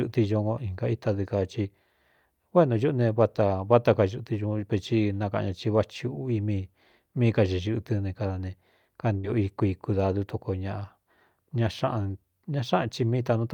ñongo īnga itadɨɨ kaa i o éno ñuꞌu ne váta váta kaxɨꞌɨtɨ ñuún veti nakaꞌan ña i váꞌ chi úꞌvi míi míi kaxeꞌ ñɨꞌɨ tɨ́ ne kadane kantio iku i kūdadu tokoo ñꞌa xña xáꞌan thi míi tanúu